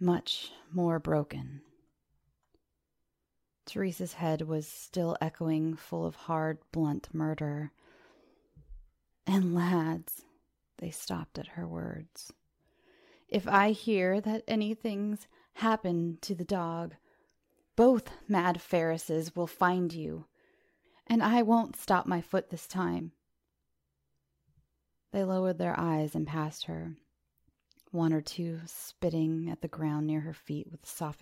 much more broken. Teresa's head was still echoing, full of hard, blunt murder. And lads, they stopped at her words. If I hear that anything's happened to the dog, both mad Ferrises will find you and I won't stop my foot this time. They lowered their eyes and passed her, one or two spitting at the ground near her feet with softened